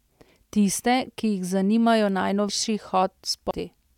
Tiste, ki jih zanimajo najnovejši hot spoti.